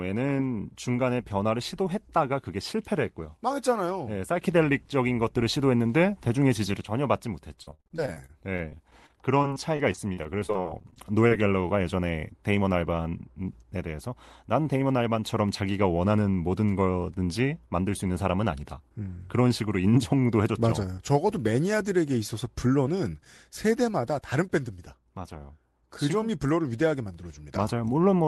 경우에는 중간에 변화를 시도했다가 그게 실패를 했고요. 망했잖아요. 네, 사이키델릭적인 것들을 시도했는데 대중의 지지를 전혀 받지 못했죠. 네. 네. 그런 차이가 있습니다. 그래서 노엘 갤러가 예전에 데이먼 알반에 대해서 난 데이먼 알반처럼 자기가 원하는 모든 거든지 만들 수 있는 사람은 아니다. 음. 그런 식으로 인정도 해줬죠. 맞아요. 적어도 매니아들에게 있어서 블러는 세대마다 다른 밴드입니다. 맞아요. 그 점이 블러를 위대하게 만들어줍니다. 맞아요. 물론 뭐